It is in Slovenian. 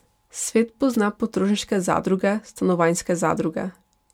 Svet pozna potrošniške zadruge, stanovanjske zadruge.